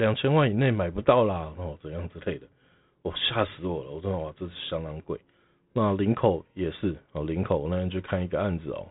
两千万以内买不到啦，然后怎样之类的。”我吓死我了！我说：“哇，这是相当贵。”那林口也是哦，林口我那天去看一个案子哦，